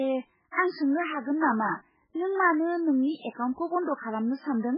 ए! आं सोंनो हागोन नामा नों मानो नोंनि एकाउन्टखौ बन्द खालामनो सानदों?